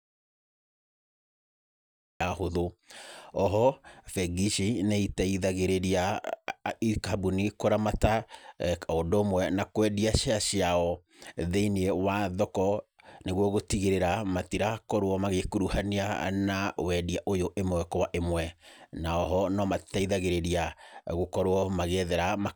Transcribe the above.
njĩra hũthũ. O ho bengi ici nĩiteigagĩrĩra kambuni kũramata o ũndũ ũmwe na kwendia share ciao thĩiniĩ wa thoko, nĩguo gũtigĩrĩra matirakorwo magĩkuruhania na wendia ũyũ ĩmwe kwa ĩmwe. Na o ho nĩmateithagĩrĩria gũkorwo magĩethera